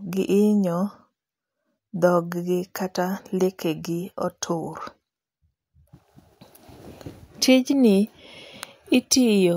gihinyo dhog gi kata leke gi otur. Tijni itiyo